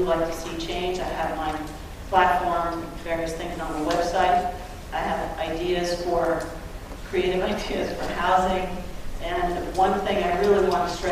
like to see change. I have my platform, various things on the website. I have ideas for creative ideas for housing. And one thing I really want to